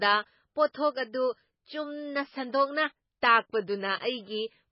ꯄꯣꯠꯊꯣꯛ ꯑꯗꯨ ꯆꯨꯝꯅ ꯁꯟꯗꯣꯛꯅ ꯇꯥꯛꯄꯗꯨꯅ ꯑꯩꯒꯤ